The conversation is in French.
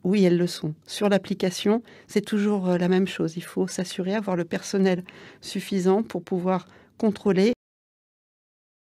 oui, elles le sont. Sur l'application, c'est toujours euh, la même chose. Il faut s'assurer d'avoir le personnel suffisant pour pouvoir contrôler infractions